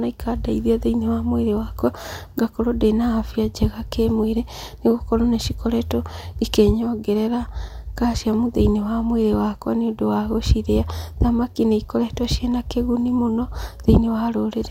ĩkandeĩthĩa thĩinĩ wa mwĩrĩ wakwa ngakorwo ndĩ na afya njega kĩmwĩrĩ nĩgũkorwo nĩcĩkoretwo ĩkĩnyongerera calcĩamũ thĩĩnĩ wa mwĩrĩ wakwa nĩ ũndũ wa gũcĩrĩa ,thamaki nĩĩkoretwo cĩna kĩgũnĩ mũno thĩinĩ wa rũrĩrĩ